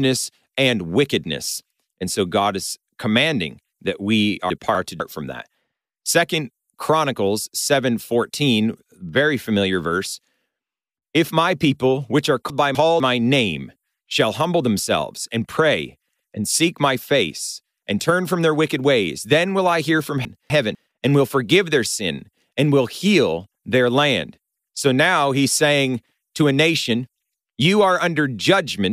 and wickedness. And so God is commanding that we are to depart from that. Second Chronicles 7:14, very familiar verse. If my people, which are called by my name, shall humble themselves and pray and seek my face and turn from their wicked ways. Then will I hear from heaven and will forgive their sin and will heal their land. So now he's saying to a nation, You are under judgment